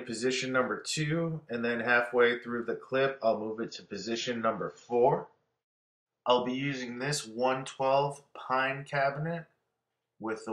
position number two, and then halfway through the clip, I'll move it to position number four. I'll be using this 112 pine cabinet with the